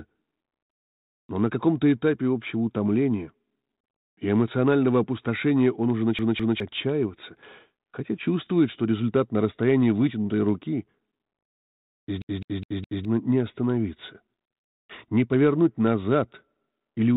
но на каком-то этапе общего утомления и эмоционального опустошения он уже начинает отчаиваться, хотя чувствует, что результат на расстоянии вытянутой руки. Здесь важно не остановиться, не повернуть назад или